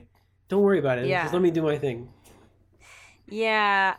Don't worry about it. Yeah. Just let me do my thing." Yeah,